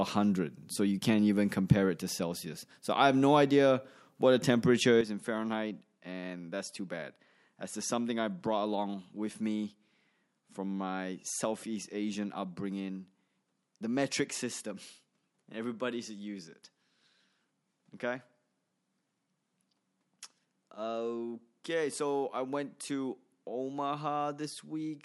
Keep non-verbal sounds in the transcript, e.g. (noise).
100, so you can't even compare it to Celsius. So I have no idea what the temperature is in Fahrenheit and that's too bad. That's just something I brought along with me from my Southeast Asian upbringing, the metric system. (laughs) Everybody should use it. Okay? Okay. Okay, so I went to Omaha this week.